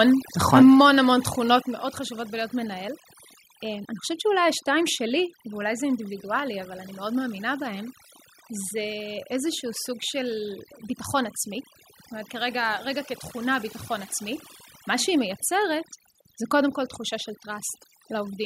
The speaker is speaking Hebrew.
נכון. המון המון תכונות מאוד חשובות בלהיות מנהל. אמ, אני חושבת שאולי השתיים שלי, ואולי זה אינדיבידואלי, אבל אני מאוד מאמינה בהם, זה איזשהו סוג של ביטחון עצמי. זאת אומרת, כרגע, רגע כתכונה ביטחון עצמי. מה שהיא מייצרת, זה קודם כל תחושה של טראסט לעובדים.